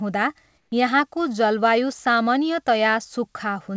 हुँदा यहाँको जलवायु सामान्यतया सुख्खा